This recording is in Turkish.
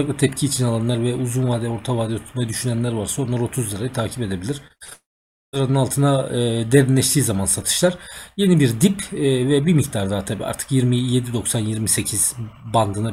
tepki için alanlar ve uzun vade orta vade tutmayı düşünenler varsa onlar 30 lirayı takip edebilir. liranın altına e, derinleştiği zaman satışlar yeni bir dip e, ve bir miktar daha tabi artık 27.90-28 bandına